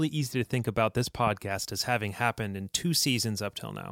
easy to think about this podcast as having happened in two seasons up till now.